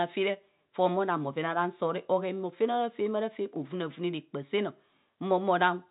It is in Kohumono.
fi re foo huma nang bhoven ara nsoo re. ahen faam ara faam ara faam arunavune rekpasen o monang